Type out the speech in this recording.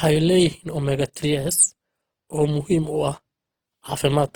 Waxay leeyihiin omega-3s oo muhiim u ah caafimaadka